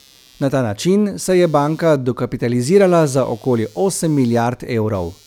Na ta način se je banka dokapitalizirala za okoli osem milijard evrov.